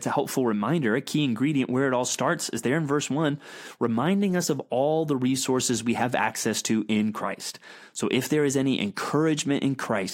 a helpful reminder, a key ingredient where it all starts is there in verse 1, reminding us of all the resources we have access to in Christ. So, if there is any encouragement in Christ,